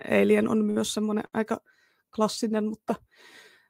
Alien on myös semmoinen aika klassinen, mutta